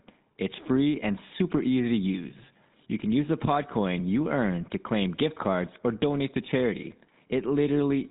It's free and super easy to use. You can use the Podcoin you earn to claim gift cards or donate to charity. It literally